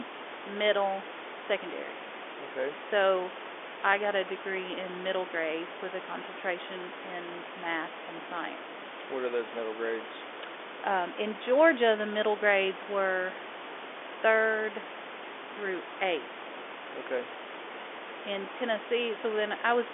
middle, secondary. Okay. So I got a degree in middle grades with a concentration in math and science. What are those middle grades? Um, in Georgia, the middle grades were third through eighth. Okay. In Tennessee, so then I was